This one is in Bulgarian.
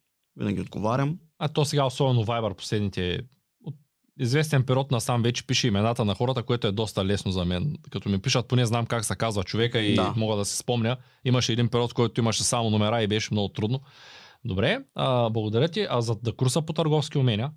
винаги отговарям. А то сега, особено Viber, последните известен период на сам вече пише имената на хората, което е доста лесно за мен. Като ми пишат, поне знам как се казва човека и да. мога да се спомня. Имаше един период, който имаше само номера и беше много трудно. Добре, а, благодаря ти. А за да курса по търговски умения,